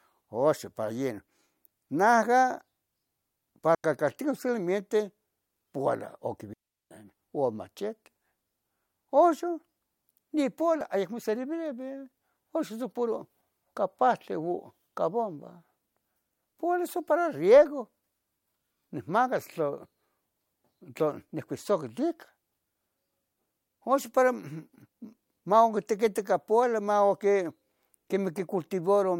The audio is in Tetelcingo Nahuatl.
Oxon para yeh najah para cacaltica solamente puoala oquiuicac nen o machete, oxo nipola aicmo servibre oxon so puro ca pahtli o ica bomba puali sanpara riego. Nihmagas tlo, tlo nihuihsogilica oxon para maontiquiticah poali maocque cultivaro